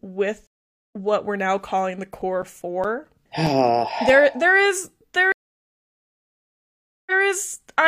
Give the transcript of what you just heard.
with what we're now calling the core 4. there there is there is I,